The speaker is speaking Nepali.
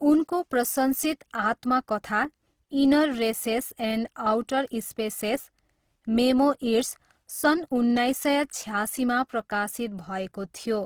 उनको प्रशंसित आत्मकथा, inner races and outer spaces, memoirs, सन् उन्नाइस सय छयासीमा प्रकाशित भएको थियो।